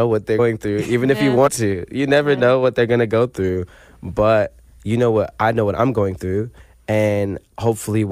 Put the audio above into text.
what they're going through, even yeah. if you want to. You never yeah. know what they're gonna go through. But you know what? I know what I'm going through, and hopefully, what